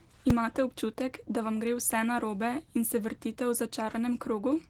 Imate občutek, da vam gre vse narobe in se vrtite v začaranem krogu?